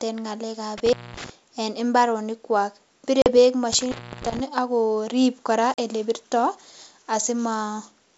en ngalekab en imbaronik kwak bore beek nii ako akorib Koraa olebirto asima